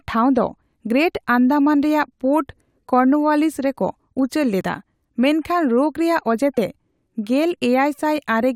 ᱴᱷᱟᱣ ᱫᱚ ᱜᱨᱮᱴ ᱟᱱᱫᱟᱢᱟᱱ ᱨᱮᱭᱟᱜ ᱯᱳᱨᱴ ᱠᱚᱨᱱᱳᱣᱟᱞᱤᱥ ᱨᱮᱠᱚ ᱩᱪᱟᱹᱲ ᱞᱮᱫᱟ, ᱢᱮᱱᱠᱷᱟᱱ ᱨᱳᱜᱽ ᱨᱮᱭᱟᱜ ᱚᱡᱮᱛᱮ ᱜᱮᱞᱮᱭᱟᱭ ᱥᱟᱭ ᱟᱨᱮᱜᱮᱞ